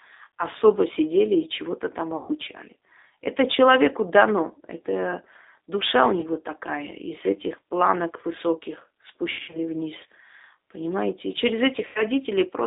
особо сидели и чего-то там обучали. Это человеку дано, это душа у него такая, из этих планок высоких, спущенный вниз. Понимаете? И через этих родителей